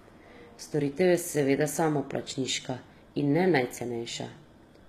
Storitev je seveda samoplačniška in ne najcenejša.